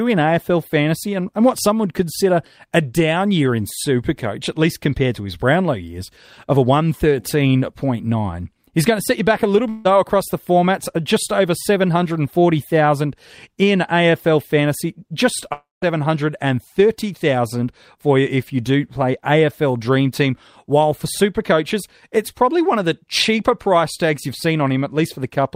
in AFL Fantasy and, and what some would consider a down year in Supercoach, at least compared to his Brownlow years, of a 113.9. He's going to set you back a little though, across the formats. Uh, just over 740,000 in AFL fantasy, just 730,000 for you if you do play AFL Dream Team. While for super coaches, it's probably one of the cheaper price tags you've seen on him, at least for the couple